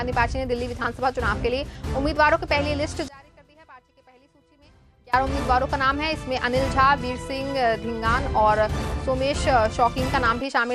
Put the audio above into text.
आदमी पार्टी ने दिल्ली विधानसभा चुनाव के लिए उम्मीदवारों की पहली लिस्ट जारी कर दी है पार्टी की पहली सूची में ग्यारह उम्मीदवारों का नाम है इसमें अनिल झा वीर सिंह धिंगान और सोमेश शौकीन का नाम भी शामिल